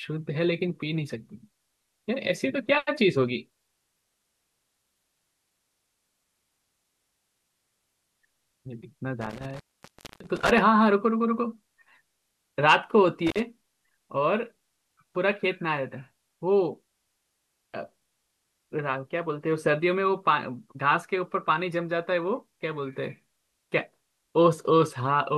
शुद्ध है लेकिन पी नहीं सकती यार ऐसी तो क्या चीज होगी ये इतना ज्यादा हाँ हाँ रुको रुको रुको रात को होती और पूरा खेत नहा जाता है वो रा- क्या बोलते हैं वो, सर्दियों में वो पा, घास के ऊपर पानी जम जाता है वो क्या बोलते हैं क्या ओस ओस हाँ